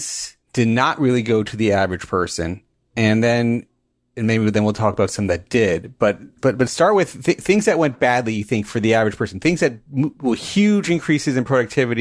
did not really go to the average person, and then and maybe then we'll talk about some that did. But but but start with th- things that went badly. You think for the average person, things that were huge increases in productivity,